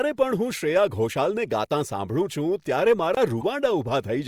પણ હું શ્રેયા ઘોષાલને ગાતાં સાંભળું છું, ત્યારે મારાં રૂંવાડાં ઊભાં થઈ